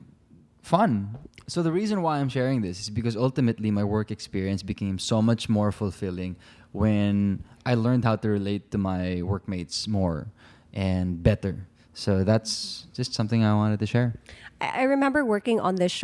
fun. So the reason why I'm sharing this is because ultimately my work experience became so much more fulfilling when I learned how to relate to my workmates more and better. So that's just something I wanted to share. I remember working on this